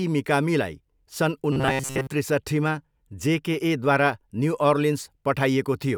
मिकामीलाई सन् उन्नाइस सय त्रिसट्ठीमा जेकेएद्वारा न्युअर्लिन्स पठाइएको थियो।